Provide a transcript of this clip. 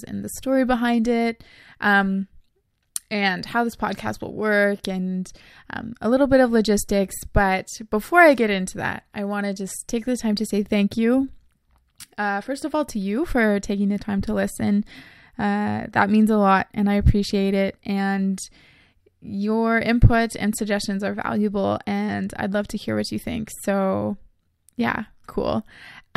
and the story behind it, um, and how this podcast will work, and um, a little bit of logistics. But before I get into that, I want to just take the time to say thank you. Uh, first of all, to you for taking the time to listen. Uh, that means a lot, and I appreciate it. And your input and suggestions are valuable and I'd love to hear what you think. So, yeah, cool.